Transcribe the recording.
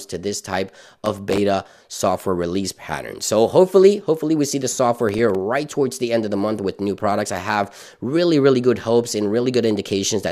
to this type of beta software release pattern. So hopefully, hopefully we see the software here right towards the end of the month with new products. I have really, really good hopes and really good indications